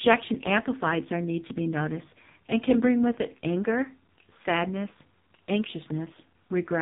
Rejection amplifies our need to be noticed and can bring with it anger, sadness, anxiousness, regret,